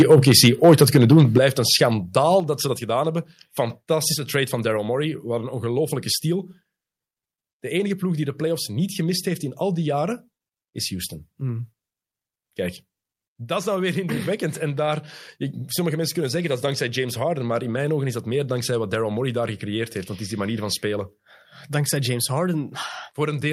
OKC ooit had kunnen doen. blijft een schandaal dat ze dat gedaan hebben. Fantastische trade van Daryl Morey. Wat een ongelofelijke stijl. De enige ploeg die de playoffs niet gemist heeft in al die jaren is Houston. Mm. Kijk, dat is dan weer indrukwekkend. En daar, ik, sommige mensen kunnen zeggen dat is dankzij James Harden, maar in mijn ogen is dat meer dankzij wat Daryl Morey daar gecreëerd heeft, want is die manier van spelen. Dankzij James Harden. Voor een deel